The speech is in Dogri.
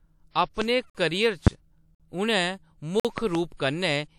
अपने करियर च, उʼनैं मुक्ख रूप कन्नै